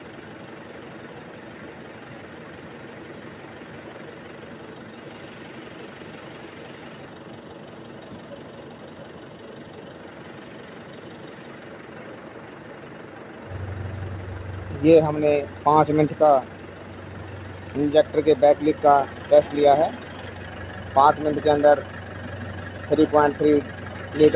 ये हमने पाँच मिनट का इंजेक्टर के बैक का टेस्ट लिया है पाँच मिनट के अंदर 3.3 लीटर